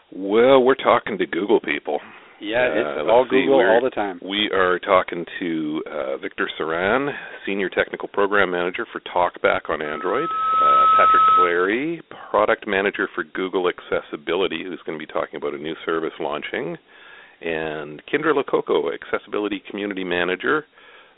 Well, we're talking to Google people. Yeah, uh, it's uh, all Google all the time. We are talking to uh, Victor Tsaran, Senior Technical Program Manager for TalkBack on Android, uh, Patrick Clary, Product Manager for Google Accessibility, who's going to be talking about a new service launching, and Kendra Lococo, Accessibility Community Manager,